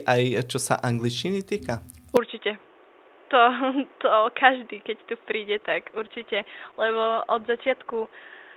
aj čo sa angličtiny týka? Určite. To, to každý, keď tu príde, tak určite. Lebo od začiatku